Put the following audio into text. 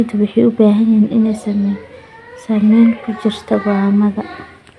waxay u baahan yihiin inay saamayn ku yeeshaan go'aamada.